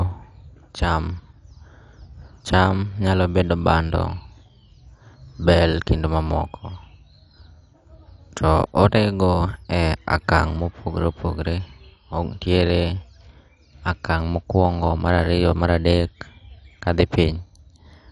cham, cham nyalo bedo bando, bel kendo mamoko. To orego e akang' mopogore opogore, nitiere akang' mokwongo, marariyo, maradek, ka dhi piny.